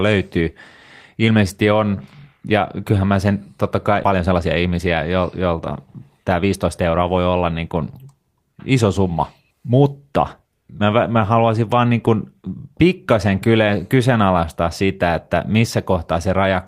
löytyy. Ilmeisesti on, ja kyllähän mä sen totta kai paljon sellaisia ihmisiä, jo, joilta tämä 15 euroa voi olla niin kuin iso summa, mutta – mä, mä haluaisin vaan niin kuin pikkasen kyle, kyseenalaistaa sitä, että missä kohtaa se raja